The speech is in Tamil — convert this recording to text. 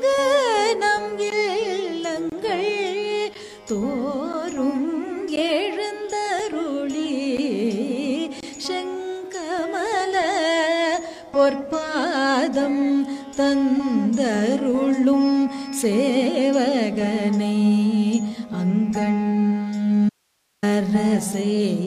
நம் இல்லங்கள் தோ பொற்பாதம் தந்தருளும் சேவகனே அங்கண் அரசே